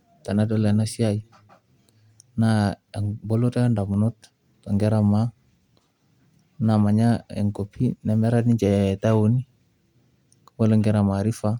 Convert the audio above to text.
tanadol enasiai na emboloto ondamunot onkera emaa namanya nkwapi nemera ninche ntauni nisho nkera maarifa